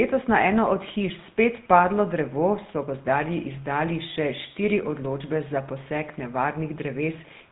letos na eno od hiš spet padlo drevo, so gozdarji izdali še štiri odločbe za posek nevarnih dreves